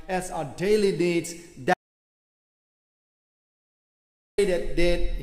as our daily needs that that, that